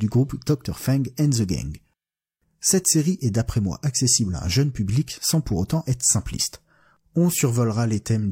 du groupe Dr. Fang and the Gang. Cette série est d'après moi accessible à un jeune public sans pour autant être simpliste. On survolera les thèmes